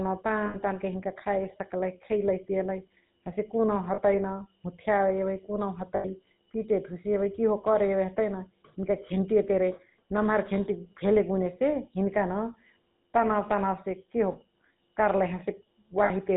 दनवा तान तान के हुनिका खाय सक्लही खैलही पियलही । हसे कुनुहु हतै न हुथियावे यवै, कुनुहु हतै पिते धुसे यवै किहो करे यवै हतै न हिनिका घेन्तिया तेने नेम्हार घेन्तिकी भेले गुने से हिनिका न तनौ तनौ से किहो कर्लही वाही